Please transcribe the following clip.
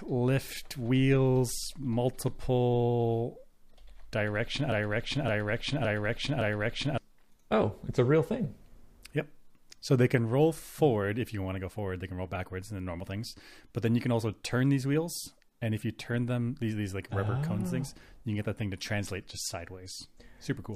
forklift wheels multiple direction. I Oh, it's a real thing. Yep. So they can roll forward if you want to go forward. They can roll backwards and the normal things. But then you can also turn these wheels, and if you turn them, these these like rubber oh. cones things, you can get that thing to translate just sideways. Super cool.